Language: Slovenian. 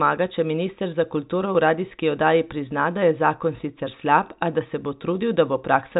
pomaga, če minister za kulturo v radijski oddaji prizna, da je zakon sicer slab, a da se bo trudil, da bo praksa